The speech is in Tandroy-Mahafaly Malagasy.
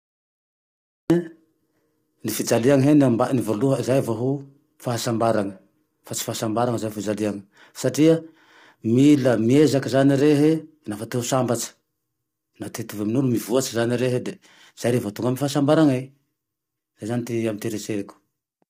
e, ny fijaliny he no ambany, ny voalohany zay vo ho fahasambarane, fa tsy fahasambarane zao vo fijaliane satria mila miezaky zane rehe lafa te ho sambatsy, na te hitovy amin'olo, mivoatsy zane rehe de zay vo rehe vo tonga amy fahasambarane, zay zane amy ty eritreriko.